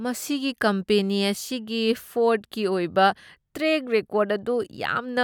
ꯃꯁꯤꯒꯤ ꯀꯝꯄꯦꯅꯤ ꯑꯁꯤꯒꯤ ꯐ꯭ꯔꯣꯗꯀꯤ ꯑꯣꯏꯕ ꯇ꯭ꯔꯦꯛ ꯔꯦꯀꯣꯔꯗ ꯑꯗꯨ ꯌꯥꯝꯅ